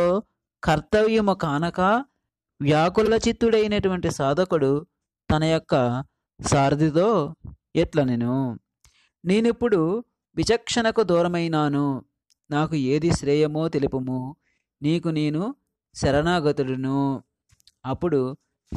కర్తవ్యము కానక వ్యాకుల చిత్తుడైనటువంటి సాధకుడు తన యొక్క సారథితో ఎట్ల నేను నేనిప్పుడు విచక్షణకు దూరమైనాను నాకు ఏది శ్రేయమో తెలుపుము నీకు నేను శరణాగతుడును అప్పుడు